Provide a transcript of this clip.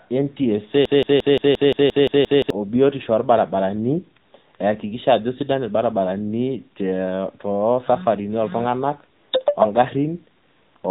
NTSA oo ebiotishoo orbarabarani ihakikisha ajo sidan irbarabarani too safarini oltiunganak; ohh garin